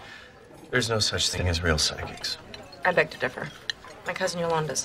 There's no such thing as real psychics. I beg to differ. My cousin Yolanda's